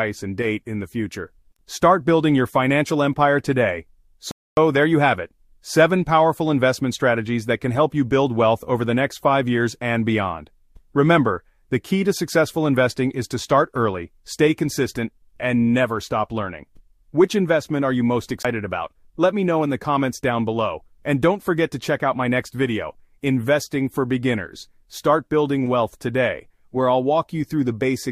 price and date in the future. Start building your financial empire today. So there you have it. Seven powerful investment strategies that can help you build wealth over the next five years and beyond. Remember, the key to successful investing is to start early, stay consistent, and never stop learning. Which investment are you most excited about? Let me know in the comments down below. And don't forget to check out my next video, Investing for Beginners. Start building wealth today, where I'll walk you through the basics